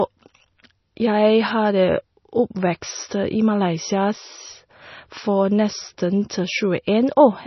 jeg hadde oppvekst i Malaysia s for nesten te tjueen år.